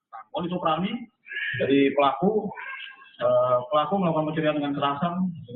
tangkap. Oh, itu Prami, dari pelaku Eh, pelaku melakukan pencurian dengan kerasan